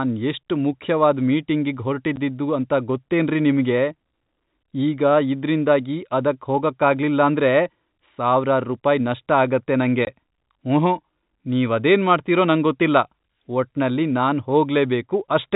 ಎಷ್ಟ್ ಮುಖ್ಯವಾದ್ ಮೀಟಿಂಗಿಗ್ ಹೊರ್ಟಿದ್ದಿದ್ದು ಅಂತ ಗೊತ್ತೇನ್ರಿ ನಿಮ್ಗೆ, ಈಗ ಇದ್ರಿಂದಾಗಿ ಅದಕ್ ಹೋಗಕ್ಕಾಗ್ಲಿಲ್ಲಾಂದ್ರೆ ಸಾವ್ರಾರ್ ರುಪಾಯ್ ನಷ್ಟ ಆಗತ್ತೆ ನಂಗೆ! ಊಹುಂ! ನೀವದೇನ್ ಮಾಡ್ತೀರೋ ನಂಗೊತ್ತಿಲ್ಲ, ಒಟ್ನಲ್ಲಿ ನಾನ್ ಹೋಗ್ಲೇಬೇಕು ಅಷ್ಟೇ.